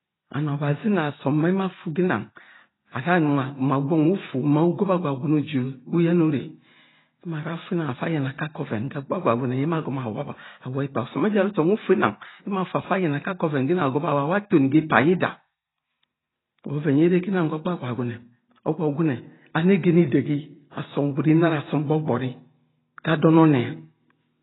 and ọbazi ina asọm bẹ emo ginang ara anonga ma gwọng wu ufu uma ugobo Agwagune uji uyẹnẹ urre emo ara afu inang afa ayẹnẹ akakẹ ọvẹn ga ẹtọgbọ Agwagune ye emo agọmọ awọbọ awa ipa, ọsọm ẹjara osọm wu ugu inang emo afu afa ayene akake ọvẹn ginang agọmọ awa-awa aton ga ipa yida wa ọvẹn yẹ ere ginang ga ọgbọ Agwagune, ọgwọgune anegen idege asọm gwud inara asọm gbọgbọr ga adọn ọnnẹ